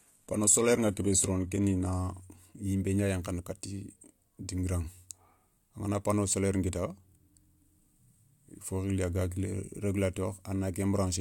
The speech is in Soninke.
Panneau solaire nga kébé sirono ké ni na yinbé gna yankhandi katti dinguiraηa angana panneau solairi nkitta fo yani i ga tini reglateur a na ken branssé